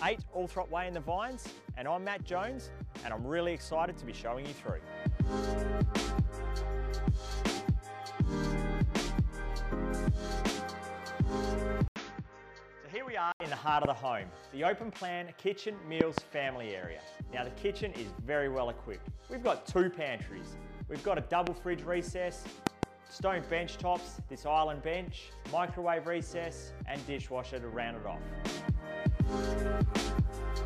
8 Althrop Way in the Vines and I'm Matt Jones and I'm really excited to be showing you through. here we are in the heart of the home, the open plan kitchen meals family area. Now the kitchen is very well equipped. We've got two pantries. We've got a double fridge recess, stone bench tops, this island bench, microwave recess, and dishwasher to round it off.